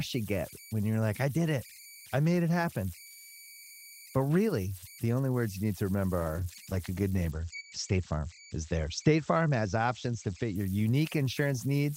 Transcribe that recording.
you get when you're like, I did it, I made it happen. But really, the only words you need to remember are like a good neighbor, State Farm is there. State Farm has options to fit your unique insurance needs,